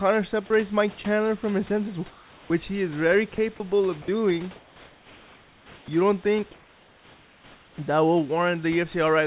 Conor separates Mike Chandler from his senses, which he is very capable of doing, you don't think that will warrant the UFC? All right,